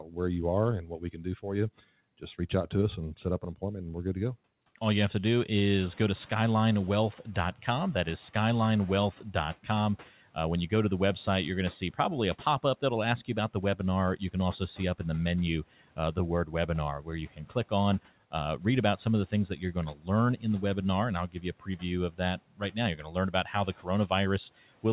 where you are and what we can do for you, just reach out to us and set up an appointment, and we're good to go. All you have to do is go to skylinewealth.com. That is skylinewealth.com. Uh, when you go to the website, you're going to see probably a pop up that'll ask you about the webinar. You can also see up in the menu uh, the word webinar, where you can click on uh, read about some of the things that you're going to learn in the webinar, and I'll give you a preview of that right now. You're going to learn about how the coronavirus will